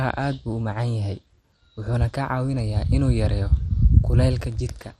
aad buu u macaan yahay wuxuuna kaa caawinayaa inuu yareeyo kulaylka jidhka.